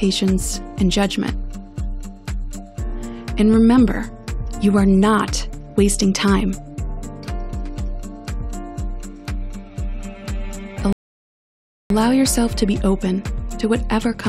expectations and judgment. And remember, you are not wasting time. Allow yourself to be open to whatever